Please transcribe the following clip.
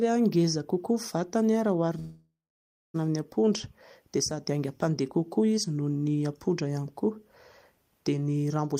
ngeza kokoa ny vatany raha oharina amin'ny apondra, dia sady aingam-pandeha kokoa izy noho ny apondra ihany koa, dia ny rambon'ny